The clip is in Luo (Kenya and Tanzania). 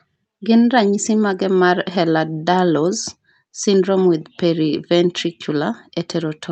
Gin ranyisisi mage mar Ehlers Danlos syndrome with periventricular heterotopia?